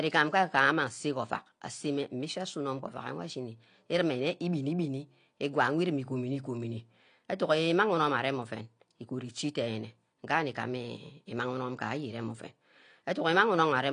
igam ngee amang mmeh ase ke ovack aseme mmishi ase unuum ke ovack ashim irumeh nneh ibini-bini igwa wor irimeh igomi-gomimi, adunk imang unom arem oven igod ichi den-nne ngeh ari guma imang unum ire ireme oven edunk amang unum arem